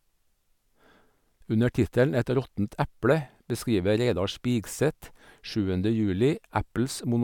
Under tittelen "Et råttent eple" beskriver Reidar Spigseth 7. juli Apples